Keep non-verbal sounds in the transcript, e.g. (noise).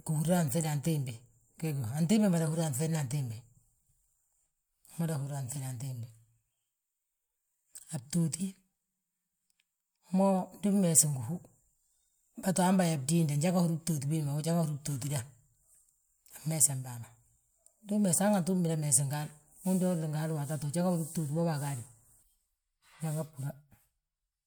gihúrna anŧida antiimbi, antiimba mada húri anŧidna antiimbi, aa mmada húra anŧidni antiimbi. A btooti, mo ndi mmeesi ngi hú, bâto ha bâyaa bdiinde, ujanga húri btooti biindi ma, ujang húri btooti biinda. A mmeesem bâa ma, (hesitation) hangandi uu mmeesi ngi hal, undoŋli ngi hal waato waati ujanga húri btooti booba agaadu, ujanga bhúra.